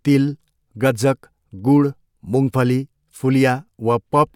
तिल, गज्जक, गुड, मुङफली फुलिया वा